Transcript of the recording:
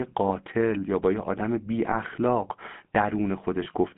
قاتل یا با یه آدم بی اخلاق درون خودش گفتگو